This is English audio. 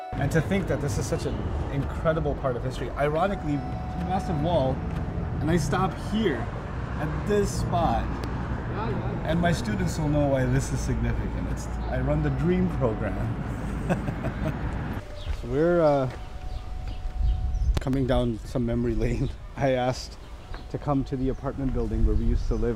And to think that this is such an incredible part of history. Ironically, massive wall, and I stop here at this spot. And my students will know why this is significant. It's, I run the DREAM program. so we're uh, coming down some memory lane. I asked to come to the apartment building where we used to live